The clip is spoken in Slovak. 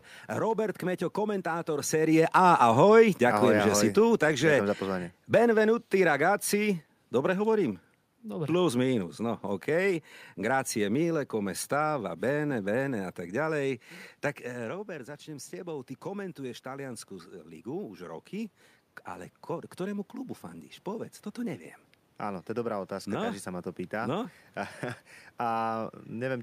Robert Kmeťo, komentátor série A, ahoj, ďakujem, ahoj, ahoj. že si tu. Takže benvenuti ragazzi, dobre hovorím? Dobre. Plus, minus, no OK. Grácie mile, come stava, bene, bene a tak ďalej. Tak eh, Robert, začnem s tebou. Ty komentuješ taliansku ligu už roky, ale ko- ktorému klubu fandíš? Povedz, toto neviem. Áno, to je dobrá otázka, no? každý sa ma to pýta. No? A, a neviem,